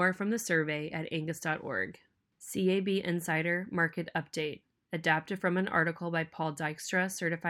from the survey at angus.org. CAB Insider Market Update, adapted from an article by Paul Dykstra, Certified